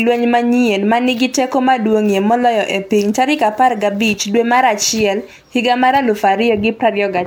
lweny manyien 'ma nigi teko maduong'ie moloyo e piny' tarik 15 dwe mar achiel higa mar 2021